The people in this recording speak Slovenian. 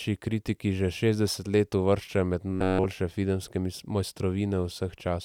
kritiki že šestdeset let uvrščajo med najboljše filmske mojstrovine vseh